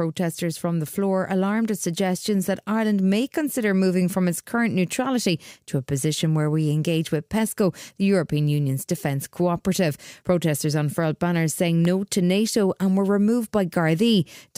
protesters from the floor alarmed at suggestions that Ireland may consider moving from its current neutrality to a position where we engage with PESCO, the European Union's defence cooperative. Protesters unfurled banners saying no to NATO and were removed by Gardaí.